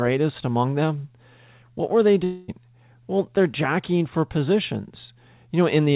greatest among them? What were they doing? Well, they're jockeying for positions. You know, in the